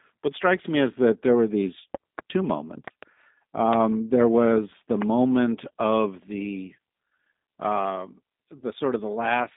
what strikes me is that there were these two moments. Um, there was the moment of the uh, the sort of the last